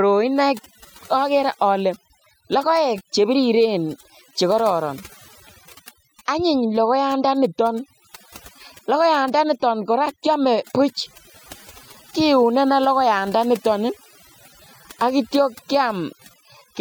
koroi ineii okere olee lokoek chebiriren chekororon anyiny lokoyandaniton, lokoyandaniton kora kiome buch, kiune ineii lokoyandaniton ak kityo kiam